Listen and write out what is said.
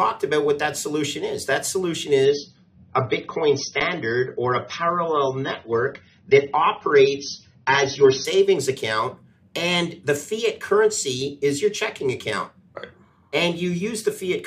talked about what that solution is. That solution is a Bitcoin standard or a parallel network that operates as your savings account, and the fiat currency is your checking account. And you use the fiat